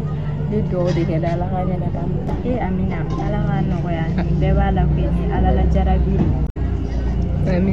ne dɔw de kɛ da ala ka ɲɛ ka d'a ma e amina ala ka nɔgɔya nin bɛɛ b'a la koyi ni ala la jarabi Amin